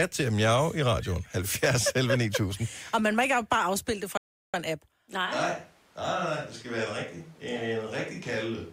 kat til at miave i radioen. 70 11 9000. og man må ikke bare afspille det fra en app. Nej. Nej, nej, nej. nej. Det skal være en rigtig, en rigtig kattelyd.